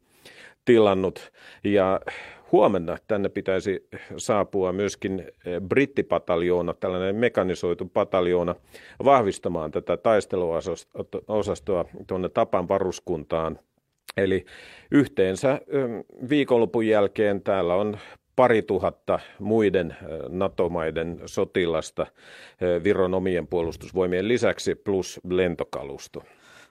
tilannut ja Huomenna tänne pitäisi saapua myöskin eh, brittipataljoona, tällainen mekanisoitu pataljoona, vahvistamaan tätä taisteluosastoa tuonne Tapan varuskuntaan. Eli yhteensä eh, viikonlopun jälkeen täällä on pari tuhatta muiden eh, NATO-maiden sotilasta Viron omien puolustusvoimien lisäksi plus lentokalusto.